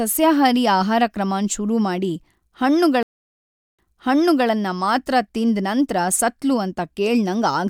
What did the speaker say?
ಸಸ್ಯಾಹಾರಿ ಆಹಾರಕ್ರಮನ್ ಶುರು ಮಾಡಿ ಹಣ್ಣುಗಳನ್ ಮಾತ್ರ ತಿಂದ್ ನಂತ್ರ ಸತ್ಲು ಅಂತ ಕೇಳ್ ನಂಗ್